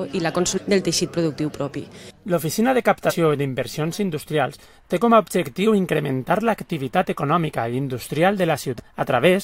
i la consolidació del teixit productiu propi. L'Oficina de Captació d'Inversions Industrials té com a objectiu incrementar l'activitat econòmica i industrial de la ciutat a través